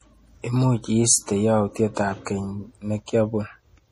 Imuch iiste yautyetap keny nikiapun?